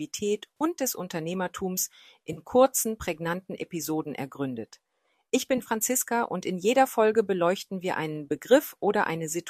und des Unternehmertums in kurzen, prägnanten Episoden ergründet. Ich bin Franziska und in jeder Folge beleuchten wir einen Begriff oder eine